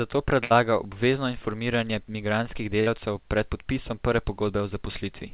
zato predlaga obvezno informiranje migrantskih delavcev pred podpisom prve pogodbe o zaposlitvi.